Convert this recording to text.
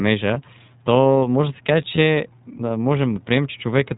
стремежа, то може да се каже, че а, можем да приемем, че човекът,